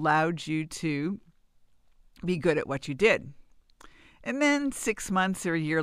allowed you to be good at what you did. And then six months or a year